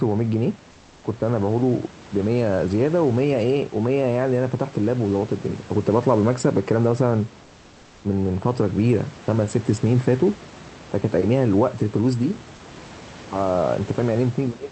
400 جنيه كنت انا بقوله ب 100 زياده و100 ايه و100 يعني انا فتحت اللاب وظبطت الدنيا فكنت بطلع بمكسب الكلام ده مثلا من من فتره كبيره خمس ست سنين فاتوا فكانت اياميها الوقت الفلوس دي آه انت فاهم يعني إيه 200 جنيه